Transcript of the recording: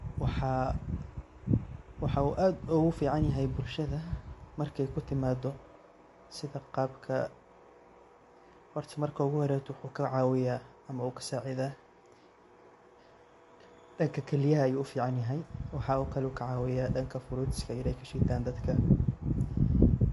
waxa oo aad UGA ficanyahay bulshada, marka kutimatoh sitha Qabka hor marka ugu hori waxu kacabiyah amah ugu sacethah danga kaliyah ayu u ficanyahay waxakali oo kacawiyah danga fruit